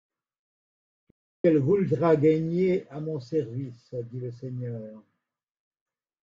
qu’elle vouldra gaigner à mon service, dit le seigneur.